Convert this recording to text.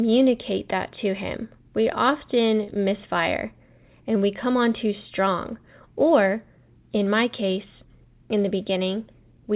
communicate that to him, we often misfire and we come on too strong. Or, in my case, in the beginning, we